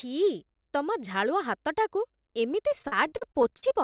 ଛିଃ । ତମ ଝାଳୁଆ ହାତଟାକୁ ଏମିତି ସାର୍ଟରେ ପୋଛିପକାଅନି